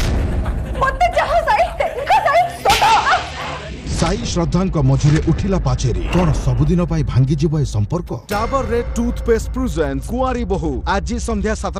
ସାଇ ଶ୍ରଦ୍ଧାଙ୍କ ମଝିରେ ଉଠିଲା ପାଚେରୀ କ'ଣ ସବୁଦିନ ପାଇଁ ଭାଙ୍ଗିଯିବ ଏ ସମ୍ପର୍କ କୁଆରୀ ବହୁ ଆଜି ସନ୍ଧ୍ୟା ସାତଟା